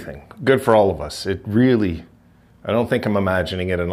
everything, good for all of us. It really, I don't think I'm imagining it. I don't